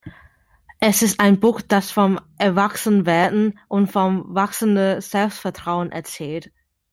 Es ist ein Buch das vom Erwachsenwerden und vom wachsenden Selbstvertrauen erzählt.